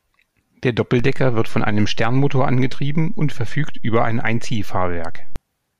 Der Doppeldecker wird von einem Sternmotor angetrieben und verfügt über ein Einziehfahrwerk.